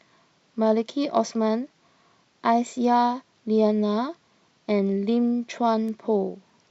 Maliki Osman Aisyah Lyana and Lim Chuan Poh